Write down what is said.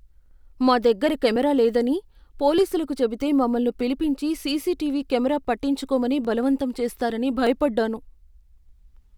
మా దగ్గర కెమెరా లేదని పోలీసులకు చెబితే మమ్మల్ని పిలిపించి సీసీటీవీ కెమెరా పెట్టించుకోమని బలవంతం చేస్తారని భయపడ్డాను.